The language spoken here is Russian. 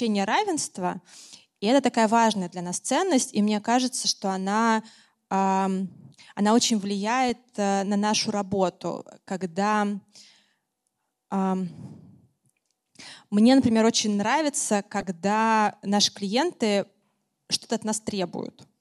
равенства, и это такая важная для нас ценность, и мне кажется, что она, э, она очень влияет э, на нашу работу, когда э, мне, например, очень нравится, когда наши клиенты что-то от нас требуют.